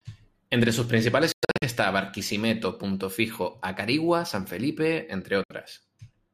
Entre sus principales ciudades están Barquisimeto, Punto Fijo, Acarigua, San Felipe, entre otras.